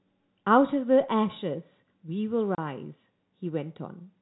out of the ashes we will rise he went on